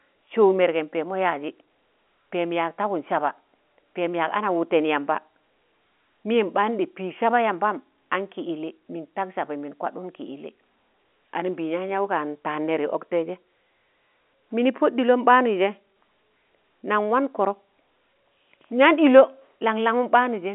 sọọu mẹrgẹm pẹmọ yaa ji, pẹe̱m yak tagụn saba pẹm yak ana wụtẹn yamba mịyẹm ɓaadị pịịk sama yambam an kịyịllị mịn tag saba mịịn kwadụn kịyịllị anaambịn yan yau gan tan nẹrị ọktẹịzẹ mịn pọd ɗịlọm ɓ̣aanụi jẹ nan wan kọrọk nyan i̱lọ laṇlaṇụm ɓ̣aanụị jẹ